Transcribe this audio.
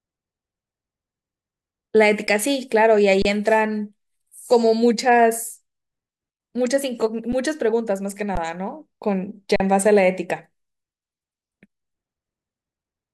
la ética sí, claro, y ahí entran como muchas, muchas, incógn- muchas preguntas más que nada, ¿no? Con ya en base a la ética.